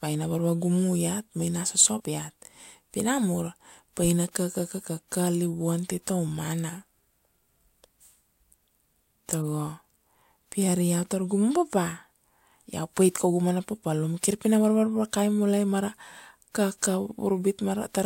ba ina varva gumu iat ma ina sosop iat pi na mur, pa ina kakaka livuan tai ta u mana. Tago pi ari iau tar gumu papa, iau pait kaugu mana papalum kir pi na varvakai mulai ma ra kaka vurbit ma ra ta